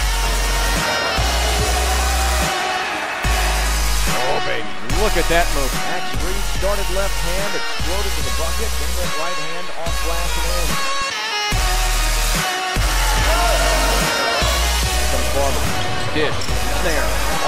Oh, baby, look at that move. Max Reed started left hand, exploded to the bucket, then went right hand, off glass and in. Here comes Dish, snare,